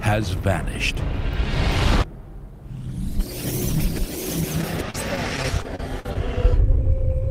has vanished.